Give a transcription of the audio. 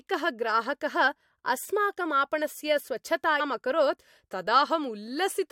एकः ग्राहकः अस्माकम् आपणस्य स्वच्छतायाः अकरोत् तदाहम् उल्लसितः